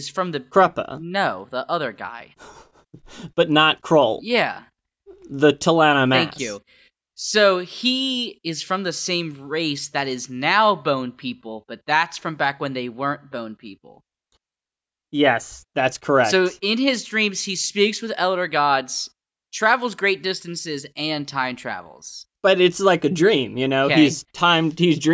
from the Kruppe. No, the other guy. but not K'rul. Yeah. The T'lan Imass. Thank you. So he is from the same race that is now bone people, but that's from back when they weren't bone people. Yes, that's correct. So in his dreams, he speaks with elder gods, travels great distances, and time travels. But it's like a dream, you know. Okay. He's time. He's